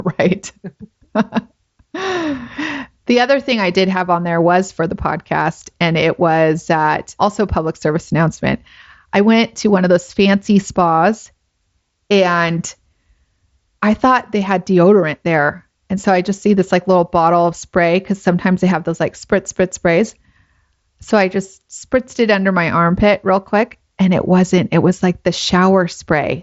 right. the other thing I did have on there was for the podcast, and it was that also public service announcement. I went to one of those fancy spas and I thought they had deodorant there. And so I just see this like little bottle of spray because sometimes they have those like spritz, spritz sprays. So I just spritzed it under my armpit real quick. And it wasn't, it was like the shower spray,